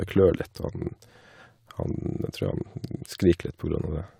Det klør litt, og han han jeg tror han skriker litt på grunn av det.